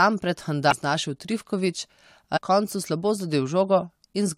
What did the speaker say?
sam pred Handanovićem znašel Trifković, a koncu slabo zadel žogo in